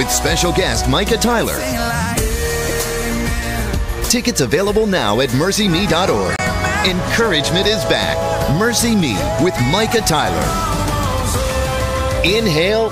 with special guest Micah Tyler. Tickets available now at mercyme.org. Encouragement is back. MercyMe with Micah Tyler. Inhale,